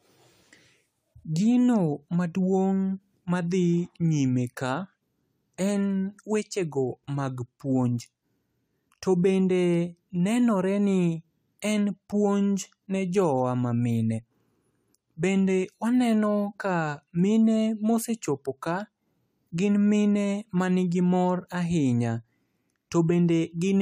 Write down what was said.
Gino maduong' madhi nyime ka, en wechego mag puonj. To bende nenoreni en puonj ne jowa mamine. Bende waneno ka mine mosechopo ka gin mine manigi mor ahinya. To bende gin